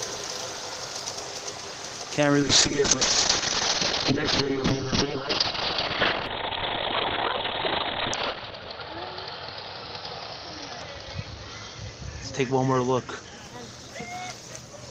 Can't really see it, but next video will be in the daylight. Let's take one more look.